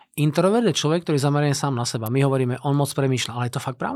Introvert je človek, ktorý je zameraný sám na seba. My hovoríme, on moc premýšľa, ale je to fakt pravda.